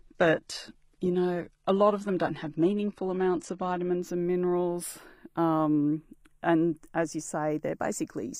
But you know, a lot of them don't have meaningful amounts of vitamins and minerals. Um, and as you say, they're basically